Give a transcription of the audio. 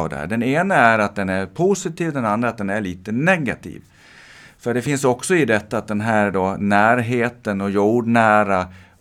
av det här. Den ena är att den är positiv, den andra att den är lite negativ. För det finns också i detta att den här då närheten och jordnära